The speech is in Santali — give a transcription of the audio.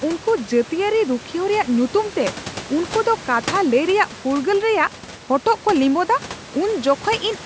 ᱩᱱᱠᱩ ᱡᱟᱹᱛᱤᱭᱟᱹᱨᱤ ᱨᱩᱠᱷᱟᱹᱭᱤ ᱨᱮᱭᱟᱜ ᱧᱩᱛᱩᱢ ᱛᱮ ᱩᱱᱠᱚᱫᱚ ᱠᱟᱛᱷᱟ ᱞᱟᱹᱭ ᱨᱮᱭᱟᱜ ᱯᱷᱩᱨᱜᱟᱹᱞ ᱨᱮᱭᱟᱜ ᱦᱚᱴᱚ ᱠᱚ ᱞᱤᱸᱵᱟᱹᱫᱟ ᱩᱱ ᱡᱚᱠᱷᱮᱱ ᱤᱧ